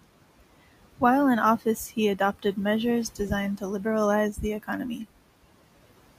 While in office he adopted measures designed to liberalize the economy.